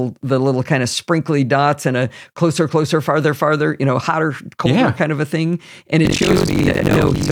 the little kind of sprinkly dots and a closer, closer, farther, farther, you know, hotter, colder yeah. kind of a thing, and it shows me that no, he's